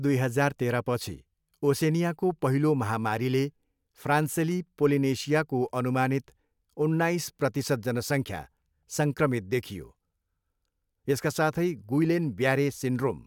दुई हजार तेह्रपछि, ओसेनियाको पहिलो महामारीले फ्रान्सेली पोलिनेसियाको अनुमानित उन्नाइस प्रतिशत जनसङ्ख्या सङ्क्रमित देखियो, यसका साथै गुइलेन ब्यारे सिन्ड्रोम